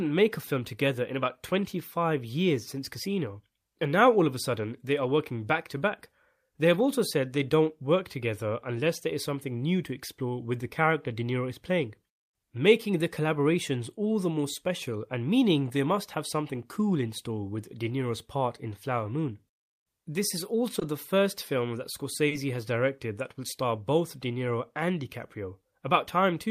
didn't make a film together in about 25 years since Casino, and now all of a sudden they are working back to back. They have also said they don't work together unless there is something new to explore with the character De Niro is playing, making the collaborations all the more special and meaning they must have something cool in store with De Niro's part in Flower Moon. This is also the first film that Scorsese has directed that will star both De Niro and DiCaprio. About time,